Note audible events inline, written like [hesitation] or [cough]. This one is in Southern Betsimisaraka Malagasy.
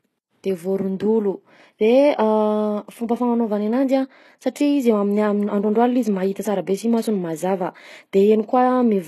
de vorondolo; de [hesitation] fomba fagnanaovany ananjy a satria izy eo amin'ny am- androandro alina izy mahita sara be si masony mazava de eny koa